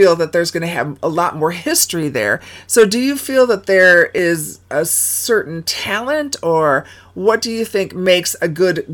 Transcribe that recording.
feel that there's going to have a lot more history there so do you feel that there is a certain talent or what do you think makes a good